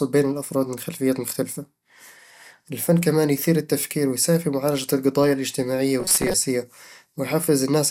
بين الأفراد من خلفيات مختلفة الفن كمان يثير التفكير ويساهم في معالجة القضايا الاجتماعية والسياسية، ويحفز الناس